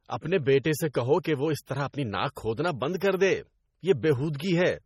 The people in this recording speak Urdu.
اپنے بیٹے سے کہو کہ وہ اس طرح اپنی ناک کھودنا بند کر دے۔ یہ بے ہودگی ہے۔